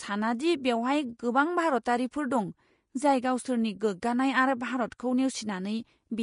साना दि बेवहाय गोबां भारतारिफोर दं, जाय गावसोरनि गोग्गानाय आरो भारतखौ नेवसिनानै